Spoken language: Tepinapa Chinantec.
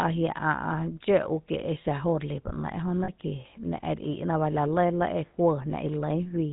ajia’ ä’ dxe ú kí exa joo’ relí kí ‘ná’ ereíiná bá la lɇ lɇ ekuɇɇ jná ire lɇn juii